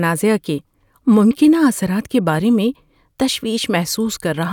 تنازعہ کے ممکنہ اثرات کے بارے میں تشویش محسوس کر رہا